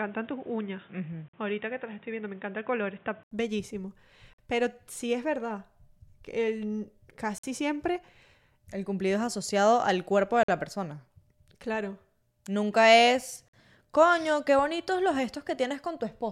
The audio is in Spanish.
encantan tus uñas. Ahorita que te las estoy viendo, me encanta el color, está bellísimo. Pero sí es verdad, que casi siempre... El cumplido es asociado al cuerpo de la persona. Claro. Nunca es, coño, qué bonitos los gestos que tienes con tu esposo.